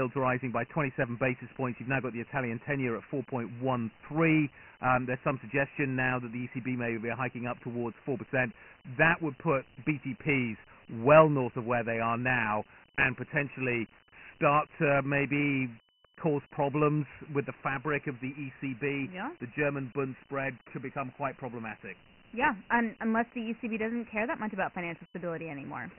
yields rising by 27 basis points. You've now got the Italian 10 year at 4.13. Um, there's some suggestion now that the ECB may be hiking up towards 4%. That would put BTPs well north of where they are now and potentially start to maybe cause problems with the fabric of the ECB, yeah. the German Bund spread could become quite problematic. Yeah, and unless the ECB doesn't care that much about financial stability anymore,